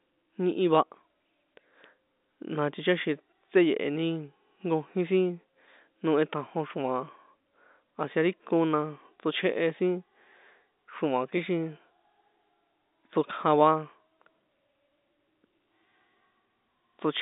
níhi va, na ticháxi̱n tseye̱heni nkojín sin nohen tjanjon xro̱a̱n hacia ri ko na tsochjehe sin xro̱a̱ kixin tsokjan va,